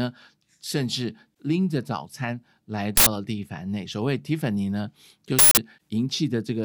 呢，甚至。拎着早餐来到了蒂凡内，所谓蒂凡尼呢，就是银器的这个